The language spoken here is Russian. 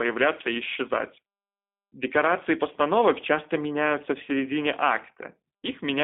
появляться и исчезать. Декорации постановок часто меняются в середине акта. Их меняют